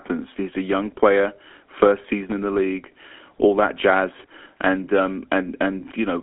happens. He's a young player, first season in the league, all that jazz. And um, and and you know